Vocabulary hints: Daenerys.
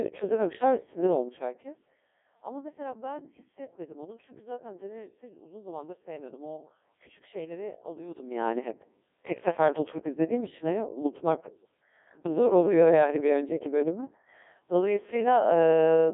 çözememişler ve sinir olmuş herkes. Ama mesela ben hissetmedim onu. Çünkü zaten Daenerys'i uzun zamandır sevmiyordum. O küçük şeyleri alıyordum yani hep. Tek seferde oturup izlediğim için hani unutmak zor oluyor yani bir önceki bölümü. Dolayısıyla